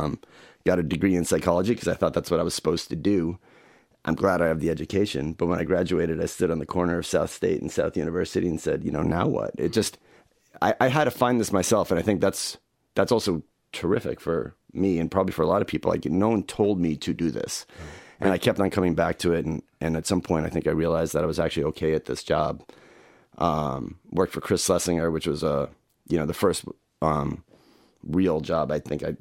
um, got a degree in psychology because I thought that's what I was supposed to do. I'm glad I have the education. But when I graduated, I stood on the corner of South State and South University and said, you know, now what? It just, I, I had to find this myself. And I think that's, that's also terrific for me and probably for a lot of people. Like, no one told me to do this. And I kept on coming back to it. And, and at some point, I think I realized that I was actually okay at this job. Um, worked for Chris Schlesinger, which was a, uh, you know, the first um, real job. I think I,